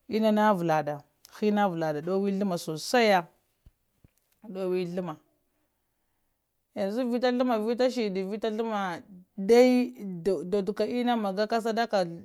inna əvulaɗa həna əvulaɗa ɗuwa ghluma so sai ya, ɗowə ghluma, yanzo vita ghluma vita shiɗi, vita ghluma dodu ka inna magaka sadaka